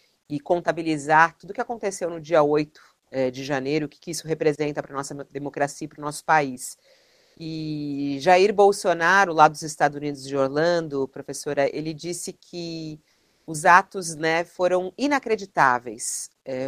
e contabilizar tudo o que aconteceu no dia 8 eh, de janeiro, o que, que isso representa para a nossa democracia e para o nosso país. E Jair Bolsonaro, lá dos Estados Unidos de Orlando, professora, ele disse que os atos né, foram inacreditáveis, é,